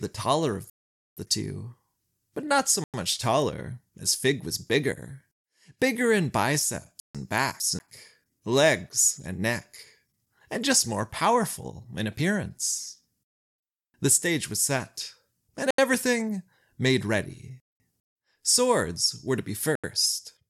the taller of the two, but not so much taller, as Figg was bigger. Bigger in biceps and back, legs and neck, and just more powerful in appearance. The stage was set, and everything made ready. Swords were to be first,